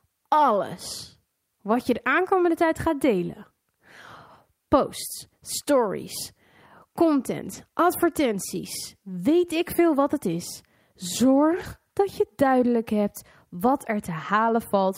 alles wat je de aankomende tijd gaat delen. Posts, stories, content, advertenties, weet ik veel wat het is. Zorg dat je duidelijk hebt wat er te halen valt